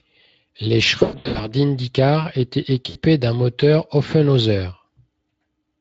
Les Schroeder d'IndyCar étaient équipées d'un moteur Offenhauser.